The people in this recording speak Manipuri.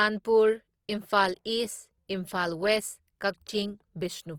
Churachandpur, Imphal East, Imphal West, Kakching, Bishnupur.